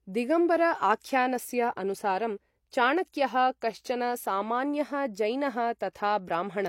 दिगम्बर आख्यानस्य अनुसारं, चाणक्यः कश्चन सामान्यः जैनः तथा ब्राह्मणः।